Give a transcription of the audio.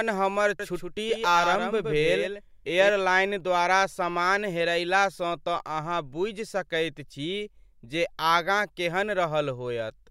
हमर छुट्टी आरम्भ भेल एयरलाइन द्वारा समान हेरयलासँ तँ अहाँ बूझि सकैत छी जे आगाँ केहन रहल होयत।